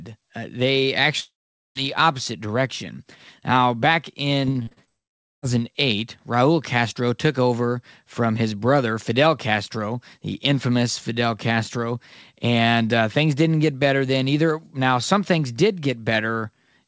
Uh, they actually the opposite direction. Now, back in 2008, Raul Castro took over from his brother, Fidel Castro, the infamous Fidel Castro, and uh, things didn't get better then either. Now, some things did get better